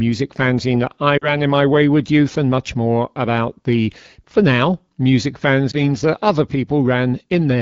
music fanzine that I in my wayward youth and much more about the, for now, music fanzines that other people ran in